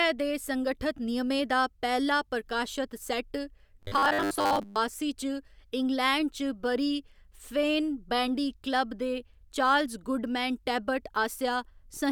दे संगठत नियमें दा पैह्‌‌ला प्रकाशत सैट्ट ठारां सौ बासी च इंग्लैंड च बरी फेन बैंडी क्लब दे चार्ल्स गुडमैन टेबबट आसेआ